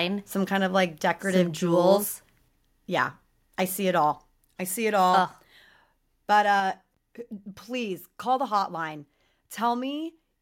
Some kind of like decorative jewels. jewels. Yeah, I see it all. I see it all. Ugh. But uh, please call the hotline. Tell me